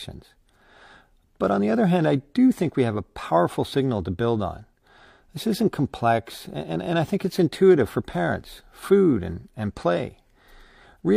But on the other hand, I do think we have a powerful signal to build on. This isn't complex, and, and I think it's intuitive for parents, food, and, and play.